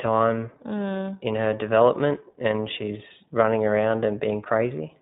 time mm. in her development and she's running around and being crazy.